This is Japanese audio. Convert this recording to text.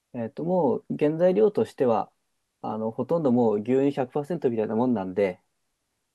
えっと、もう原材料としては、あの、ほとんどもう牛乳100%みたいなもんなんで、